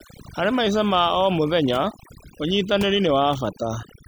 Harĩ maica ma o mũthenya, ũnyitanĩri nĩ wa bata.